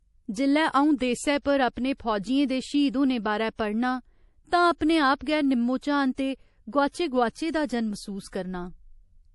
जेल्लै अऊं देस्सै पर अपने फौजियें दे श्हीद होने बारै पढ़नां तां अपने आप गी निम्मोझान ते गोआचे गोआचे दा जन मसूस करनां।